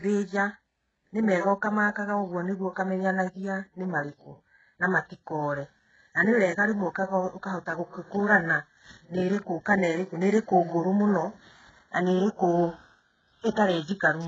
gũgĩthĩnja nĩ mega ũkamakaga ũguo, nĩguo ũkamenyanagia nĩ marĩkũ, na matikore, na nĩ wega rĩmwe ũkahota gũgĩkũrana nĩ rĩkũ kana ĩrĩkũ, nĩ rĩkũ ngũrũ mũno na nĩ rĩkũ ĩtarĩ njikaru